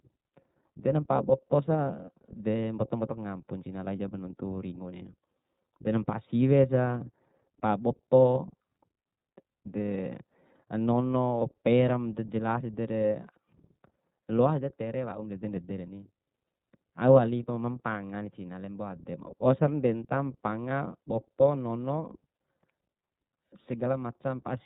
de nampaa boto sa de mboto mboto kangampu cina laijana mpaa nuntu ringuni, de nampaa siwe sia, mpaaboto de nanono pe ra mada jelas edere, loasde tere wau mandende ndedereni. Au walipu mampanga ni cina, lembo ademu, waur sambentamu panga, boto, nono, segala macam mpaa